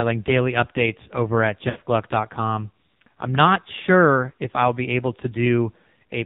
daily updates over at jeffgluck.com. I'm not sure if I'll be able to do a